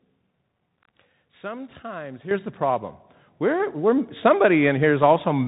Sometimes, here's the problem. We're, we're, somebody in here is also